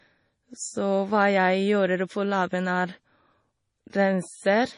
Så hva jeg gjør på laben, er renser